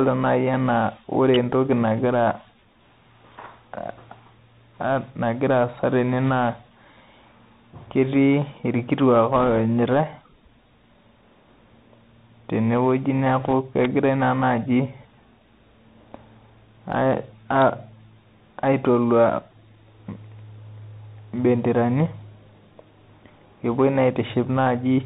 nai anaa ore entoki nagira ah aasa tene naa ketii ilkituaak oanyitai tenewueji neaku kegirai naa naji [aih] aitoluaa [im] imbenderani epuoi naa aitiship naji